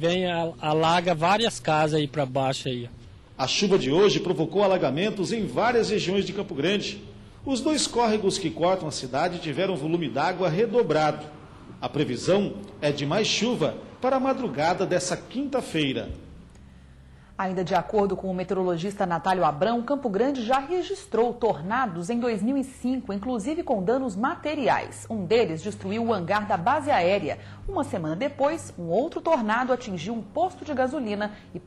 vem alaga várias casas aí para baixo aí. A chuva de hoje provocou alagamentos em várias regiões de Campo Grande. Os dois córregos que cortam a cidade tiveram volume d'água redobrado. A previsão é de mais chuva para a madrugada dessa quinta-feira. Ainda de acordo com o meteorologista Natálio Abrão, Campo Grande já registrou tornados em 2005, inclusive com danos materiais. Um deles destruiu o hangar da base aérea. Uma semana depois, um outro tornado atingiu um posto de gasolina e